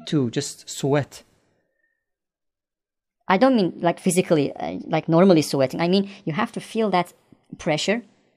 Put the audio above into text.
to just sweat. I don't mean like physically, uh, like normally sweating. I mean, you have to feel that pressure.